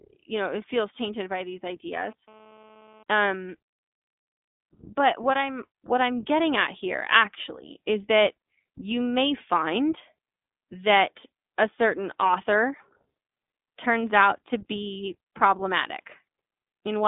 you know it feels tainted by these ideas um but what i'm what i'm getting at here actually is that you may find that a certain author turns out to be problematic in